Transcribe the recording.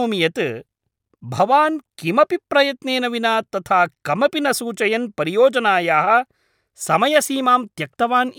यत् भवान् किमपि प्रयत्नेन विना तथा कमपि न सूचयन् परियोजनायाः समयसीमां त्यक्तवान्